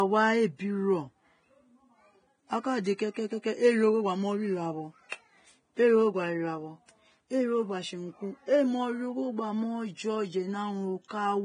wa éè bi rọ a ka dé kẹkẹkẹ éè ri ogho gba mo ra irawo éè ogho gba ra irawo éè ri ogho gba sé urun ki urun éè mo ri ogho gba mọ jẹ ojẹ ni arun ro ka